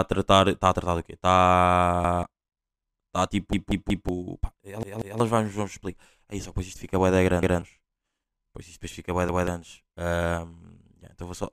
a tratar. Está a tratar do quê? Está. Está tipo. elas, elas vão explicar. É isso, depois isto fica bué da grande, bros. Depois isto depois fica bué da grandes. Uh, então vou só.